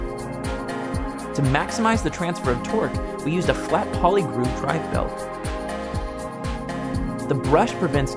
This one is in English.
To maximize the transfer of torque, we used a flat poly groove drive belt. The brush prevents